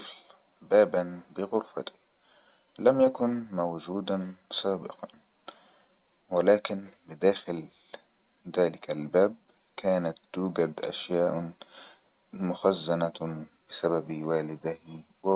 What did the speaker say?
بابن بغرفته لم يكن موجودن سابقانولكن بداخل ذلك الباب كانت توجد اشياء مخزنة بسبب والده